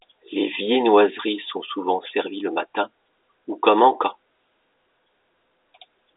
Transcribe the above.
Les viennoiseries sont souvent servies le matin ou comme en-cas.